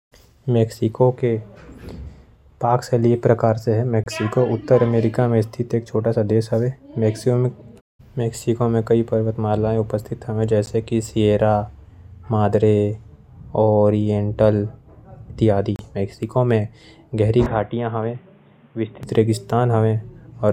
संयुक्त मैक्सिकन राज्य जेला आमतौर म मेक्सिको के नाम ले जाने जाथे उत्तरी अमेरिका म स्थित एक देश हावय। ए ह संघीय संवैधानिक गणराज्य हरय। एखर सीमा अमेरिका के उत्तर ले लगे हे। दक्षिण प्रशांत महासागर के सीमा अपन